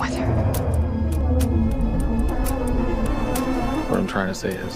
with her. What I'm trying to say is,